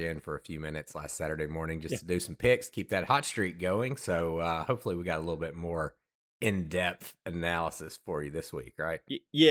you in for a few minutes last Saturday morning just yeah. to do some picks, keep that hot streak going. So uh, hopefully, we got a little bit more in-depth analysis for you this week, right? Yeah,